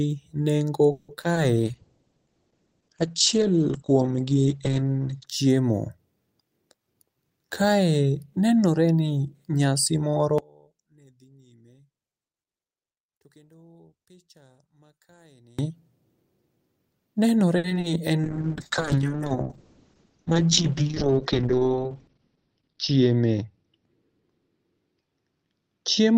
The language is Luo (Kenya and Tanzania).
nengo kae, achiel kuomgi en chiemo, kae nenore ni nyasi moro nedhi nyime to kendo picha makaeni nenore ni en kanyono maji biro kendo chieme. Chiemo